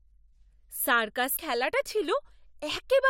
সার্কাসে খেলাটা ছিল একেবারে